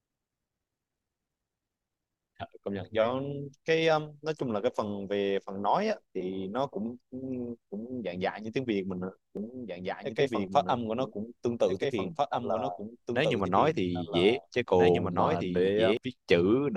Ờ, công nhận do cái um, nói chung là cái phần về phần nói á, thì nó cũng cũng dạng dạng như tiếng Việt mình cũng cái, cái phần phát âm của nó cũng tương tự tiếng Việt nên là nếu như mà nói thì dễ chứ còn mà để uh, viết chữ